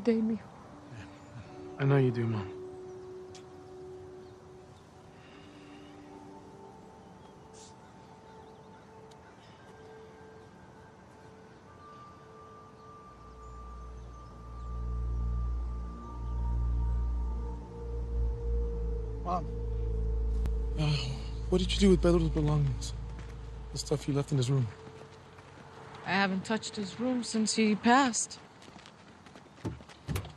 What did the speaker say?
day, Mijo. I know you do, Mom. Mom. Uh, what did you do with Pedro's belongings? The stuff you left in his room? I haven't touched his room since he passed.